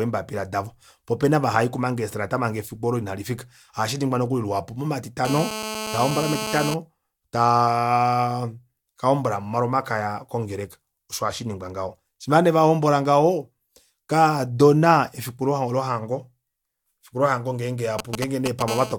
eembapitla davo poo opena ava havi ku magistrata manga efiku oolo inalifika ohashiningwa nokuli luhapu momatitano tahombola metitano taa kahombola molomakaya kongeleka osho hashiningwa ngaho shima nee vahombola ngaho kaadona efiku lohango efiku lohango ngenge yapu ngenge neepamwe ovatokola